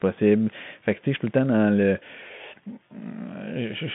possible? Fait que, tu sais, je suis tout le temps dans le. J'ai